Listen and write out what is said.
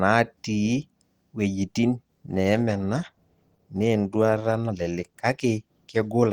naati wejitin neemena nenduata nalelek kake kegol